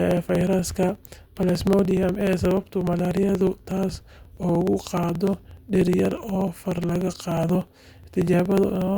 fayraska Plasmodium ee sababa malaariyada, taas oo lagu ogaado dhiig yar oo far laga qaado.